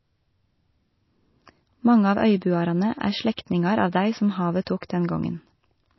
Mange av øybuarane er slektningar av dei som havet tok den gongen.